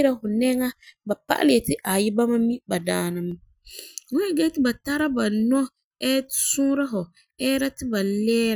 hu nɛŋa, ba pa'alɛ yeti ba mi badaana mɛ. Hu wan nyɛ ti ba tara ba nɔ ɛɛ sɔɔra hu ɛɛra ti ba leela